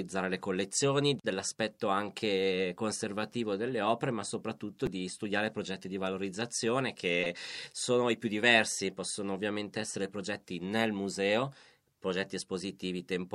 valorizzare le collezioni, dell'aspetto anche conservativo delle opere, ma soprattutto di studiare progetti di valorizzazione che sono i più diversi, possono ovviamente essere progetti nel museo, progetti espositivi